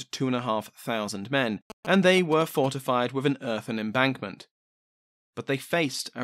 2,500 men, and they were fortified with an earthen embankment. But they faced